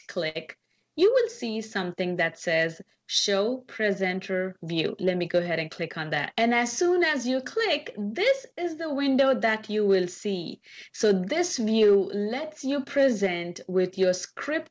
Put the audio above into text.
click you will see something that says show presenter view. Let me go ahead and click on that. And as soon as you click, this is the window that you will see. So this view lets you present with your script